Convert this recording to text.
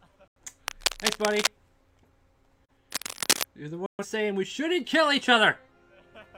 Thanks, buddy. You're the one saying we shouldn't kill each other.